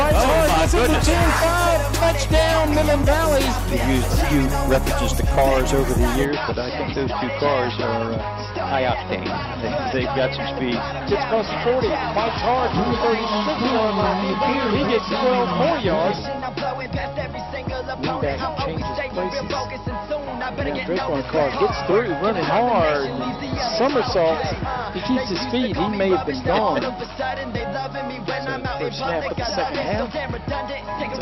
Fights oh hard. Gets into 10 5. Touchdown, Midland Valley. They've used a few references to cars over the years, but I think those two cars are uh, high octane. They, have got some speed. Gets across the 40. Fights hard. 36 yards. line. He gets 12 more yards. the car, gets through running hard, somersaults. He keeps his feet. He may have been gone. So first snap of the second half. It's